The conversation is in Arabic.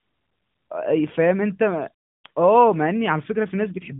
أي- فاهم انت اه مع اني على فكره في ناس بتحبها